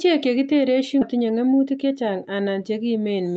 chekiteren shingles komatinye ng'emutik cheyach anan chekimen